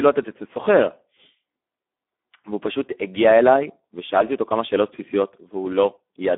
כאילו אתה תצא סוחר. והוא פשוט הגיע אליי, ושאלתי אותו כמה שאלות בסיסיות, והוא לא ידע